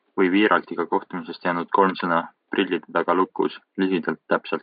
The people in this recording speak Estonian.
Või Viiraltiga kohtumisest jäänud kolm sõna - prillide taga lukus ... lühidalt, täpselt